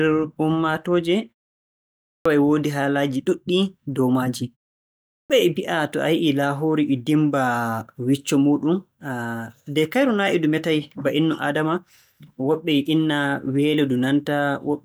ummaatooje, taway woodi haalaaji ɗuuɗɗi dow maaji. e mbi'a to a yi'ii laahooru e ndimmba wicco muuɗum, nde kayru naa e ndu metay ba innu aadama. Woɓɓe e inna weelo ndu nanta, woɓɓe